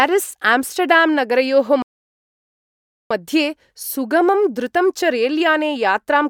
प्यारिस्आम्स्टर्डाम्नगरयोः मध्ये सुगमं द्रुतं च रेलयाने यात्रां